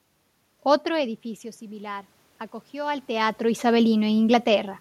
Otro edificio similar acogió al teatro isabelino en Inglaterra.